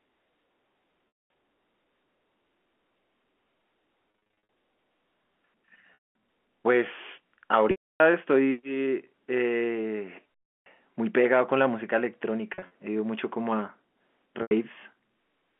Pues ahorita estoy eh, muy pegado con la música electrónica. He ido mucho como a raves,